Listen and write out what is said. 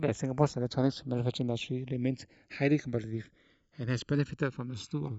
that Singapore's electronics manufacturing industry remained highly and has benefited from a slew of